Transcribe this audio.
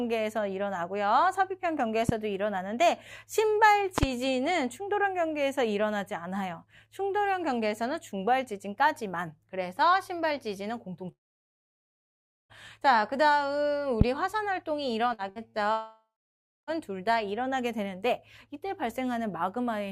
경계에서 일어나고요. 삽입형 경계에서도 일어나는데 신발 지진은 충돌형 경계에서 일어나지 않아요. 충돌형 경계에서는 중발 지진까지만. 그래서 신발 지진은 공통점이 자, 그다음 우리 화산 활동이 일어나겠죠. 둘 다 일어나게 되는데 이때 발생하는 마그마의